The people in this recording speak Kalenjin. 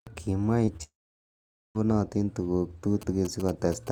Kimwa icheket rerunotin tukuk tutikin sikotestai